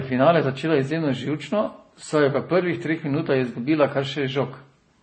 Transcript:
finale začela izjemno živčno, saj je v prvih treh minutah izgubila kar šest žog!